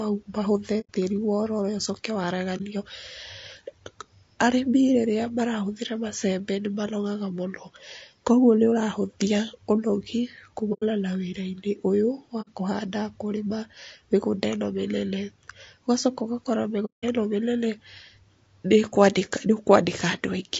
mau mahũthe, tĩri wororoe ũcoke waraganio. Arĩmi rĩrĩa marahũthĩra macembe nĩ manogaga mũno, kwoguo nĩ ũrahũthia ũnogi kumana na wĩra-inĩ ũyũ wa kũhanda, kũrĩma mĩgũnda ĩno mĩnene. Ũgacoka ũgakora mĩgũnda ĩno mĩnene nĩũkwandĩka andũ aingĩ